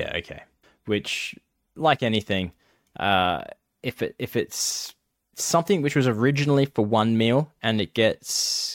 Okay. Which, like anything, uh, if it if it's something which was originally for one meal and it gets